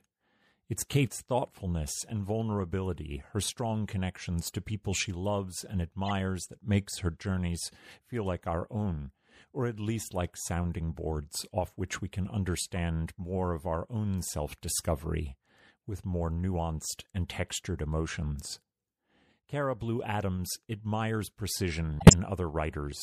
It's Kate's thoughtfulness and vulnerability, her strong connections to people she loves and admires, that makes her journeys feel like our own, or at least like sounding boards off which we can understand more of our own self discovery with more nuanced and textured emotions. Cara Blue Adams admires precision in other writers,